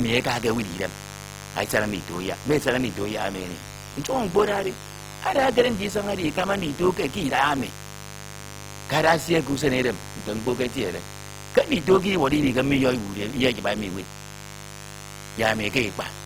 esed oro owu ikekipke mme mka mme nke ndisime nka eke eskamade ikañ ma efud owu ikekipke bed idahami idahami mmo oyoyoho anam nte afande ma mmo mkpodokho nte ke esid inemke o eyin eka mi esid inemke ndito idahami ndida nkedime ma nnyin emi ikedude ke edem usie isi usie edem nte idahami ndude ini muand ufend